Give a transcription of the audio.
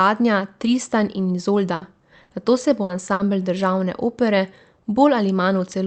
zadnja Tristan in Izolda, nato se bo ansambel Državne opere bolj ali manj v